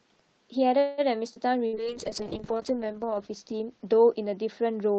he added that Mister Tan remains an important member of his team though in a different role